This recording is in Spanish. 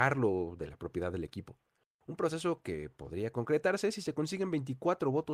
despojarlo de la propiedad del equipo. Un proceso que podría concretarse si se consiguen 24 votos